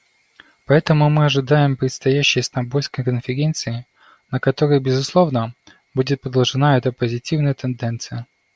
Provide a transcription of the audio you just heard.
Поэтому мы ожидаем предстоящей Стамбульской конференции, на которой, безусловно, будет продолжена эта позитивная тенденция.